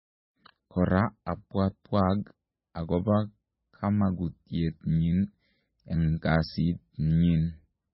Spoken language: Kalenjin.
kora abwatwag agoba kamagutyetnyin an gasiit nyin